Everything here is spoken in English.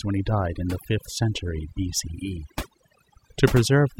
when he died in the 5th century BCE. To preserve